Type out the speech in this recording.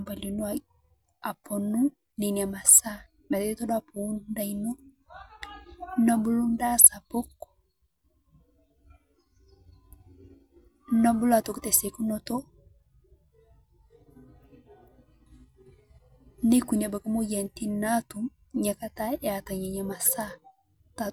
niloo aponuu nenia masaa. Metaa etodua poo uun ndaa enoo nebuluu ndaa sapuk. Nobuluu aitokii te sekuunoto neekunii abaki moyianitin naatuum enia nkaatai eeta nenia masaa te